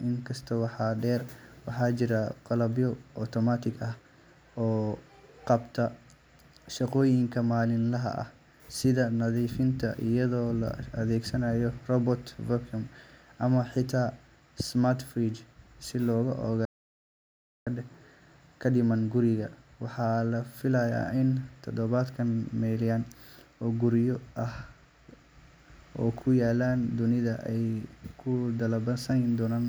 Intaa waxaa dheer, waxaa jira qalabyo automated ah oo qabta shaqooyinka maalinlaha ah sida nadiifinta, iyadoo la adeegsanayo robot vacuum ama xitaa smart fridge si loo ogaado ka dhiman guriga. Waxaa la filayaa in tobannaan milyan oo guryo ah oo ku yaalla dunida ay ku qalabaysan doonaan.